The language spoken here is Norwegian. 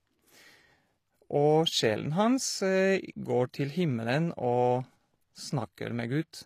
Og sjelen hans går til himmelen og snakker med Gud.